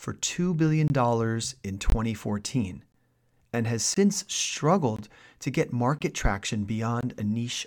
for $2 billion in 2014. and has since struggled to get market traction beyond a niche